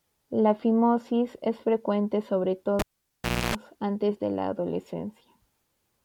La fimosis es frecuente, sobre todo antes de la adolescencia.